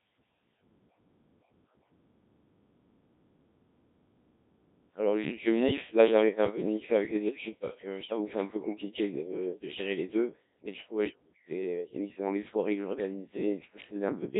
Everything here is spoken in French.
Alors juste je mixe, là j'ai arrêté un peu de mixer avec les études parce que je t'avoue que c'est un peu compliqué de, de gérer les deux. Mais du coup ouais, j'ai mixé, j'ai mixé dans des soirées que j'organisais, du coup je faisais un peu payer